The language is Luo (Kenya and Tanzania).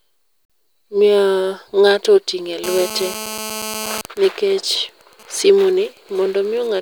ma ng'ato otingo e lwete nikech simu ni mondo mi ng'ato